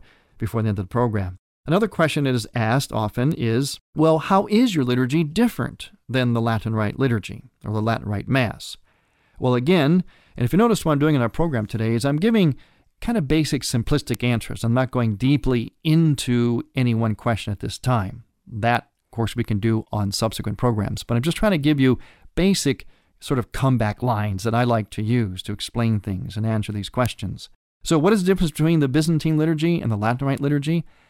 before the end of the program. Another question that is asked often is well, how is your liturgy different than the Latin Rite liturgy or the Latin Rite Mass? Well, again, and if you notice what I'm doing in our program today is I'm giving kind of basic, simplistic answers. I'm not going deeply into any one question at this time. That, of course, we can do on subsequent programs, but I'm just trying to give you basic sort of comeback lines that I like to use to explain things and answer these questions. So, what is the difference between the Byzantine liturgy and the Latin Rite liturgy?